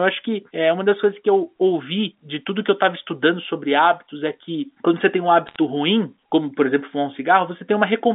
Eu acho que é uma das coisas que eu ouvi de tudo que eu estava estudando sobre hábitos é que quando você tem um hábito ruim, como por exemplo fumar um cigarro, você tem uma